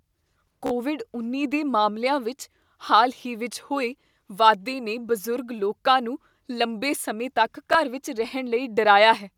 Covid ਉੱਨੀ ਦੇ ਮਾਮਲਿਆਂ ਵਿੱਚ ਹਾਲ ਹੀ ਵਿੱਚ ਹੋਏ ਵਾਧੇ ਨੇ ਬਜ਼ੁਰਗ ਲੋਕਾਂ ਨੂੰ ਲੰਬੇ ਸਮੇਂ ਤੱਕ ਘਰ ਵਿੱਚ ਰਹਿਣ ਲਈ ਡਰਾਇਆ ਹੈ